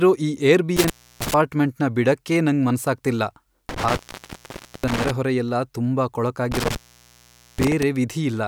ಈ ಏರ್ಬಿ.ಎನ್.ಬಿ. ಅಪಾರ್ಟ್ಮೆಂಟ್ನ ಬಿಡಕ್ಕೇ ನಂಗ್ ಮನ್ಸಾಗ್ತಿಲ್ಲ, ನೆರೆಹೊರೆಯೆಲ್ಲ ತುಂಬಾ ಕೊಳಕಾಗಿರೋದ್ರರಿಂದ ಬೇರೆ ವಿಧಿಯಿಲ್ಲ.